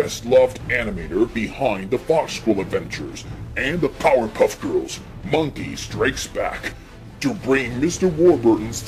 best loved animator behind the Fox School Adventures and the Powerpuff Girls, Monkey Strikes Back, to bring Mr. Warburton's